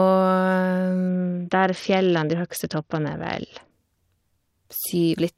Og der er fjellene, de høyeste toppene er vel syv